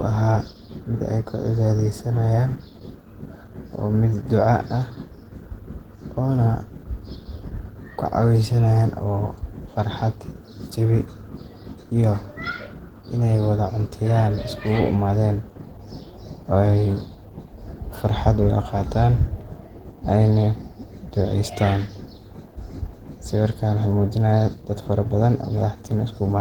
farhad gaadasho kuusumeyaan.